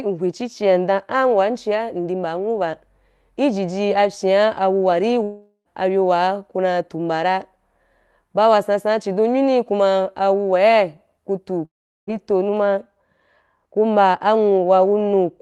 in hwi chi chia in dom am wan chia indi mba anwu ba ku jiji afyen awuwa ri ayo wa ku na ri tu a mba ra ba wa san san bu chidon nyunu kuma awuwai ku tu ri to numa ku mba anwu wa wunu kwaki